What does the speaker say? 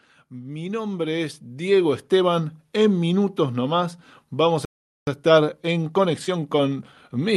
Mi nombre es Diego Esteban, en minutos nomás vamos a estar en conexión con mis